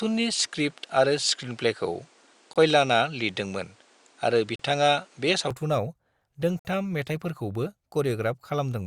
सावथुननि स्क्रिप्ट आरो स्क्रिनप्लेखौ कल्याणआ लिरदोंमोन आरो बिथाङा बे सावथुनाव दोंथाम मेथाइफोरखौबो करिय'ग्राफ खालामदोंमोन।